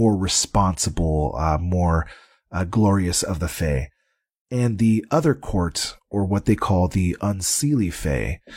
more responsible, uh, more uh, glorious of the fae. And the other court, or what they call the Unseelie Fae,